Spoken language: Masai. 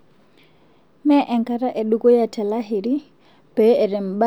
Mee enkata edukuya te Lahiri pee etem mbaa